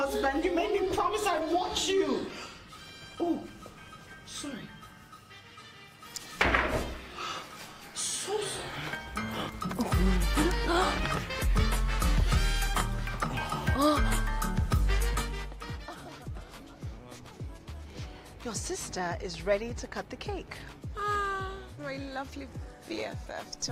husband. You made me promise I would watch you. Oh, sorry. So sorry. Your sister is ready to cut the cake my lovely BFF,